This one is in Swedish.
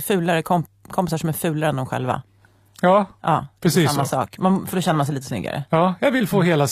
fulare komp kompisar som är fulare än de själva. Ja, ja precis samma så. sak. Man, för då känner man sig lite snyggare. Ja, jag vill få hela